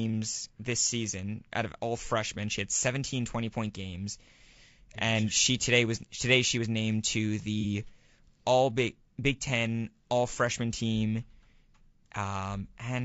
games this season out of all freshmen. She had 17 20 point games. And she today was today she was named to the all Big Big 10 all freshman team. Um, and